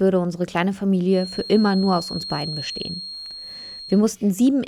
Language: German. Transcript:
würde unsere kleine Familie für immer nur aus uns beiden bestehen. Wir mussten sieben